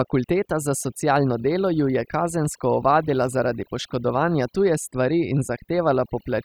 Fakulteta za socialno delo ju je kazensko ovadila zaradi poškodovanja tuje stvari in zahtevala poplačilo